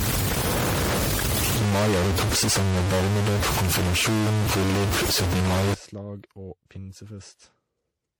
I mai er det toppsesong med barnedåp, konfirmasjon, bryllup, 17. mai-slag og pinsefest.